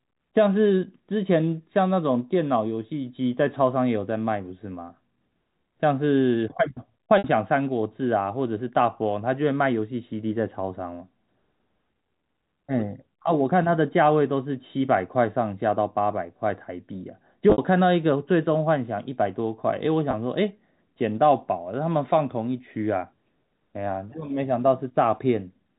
像是之前像那种电脑游戏机在超商也有在卖，不是吗？像是幻幻想三国志啊，或者是大富翁，他就会卖游戏 CD 在超商哎，啊，我看它的价位都是七百块上下到八百块台币啊，就我看到一个《最终幻想》一百多块，哎，我想说，哎，捡到宝啊，他们放同一区啊，哎呀，就没想到是诈骗，